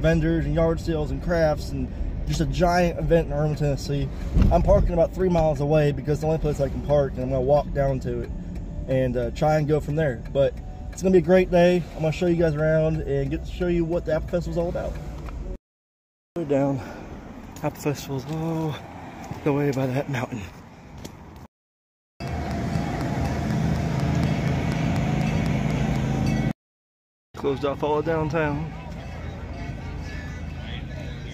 vendors and yard sales and crafts and just a giant event in Erwin, Tennessee. I'm parking about three miles away because the only place I can park and I'm gonna walk down to it and uh, try and go from there. But it's gonna be a great day. I'm gonna show you guys around and get to show you what the Apple Festival is all about. Down up festivals all the way by that mountain. Closed off all of downtown.